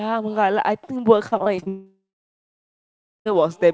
ya !wah! I like I think World Cup one is year was damn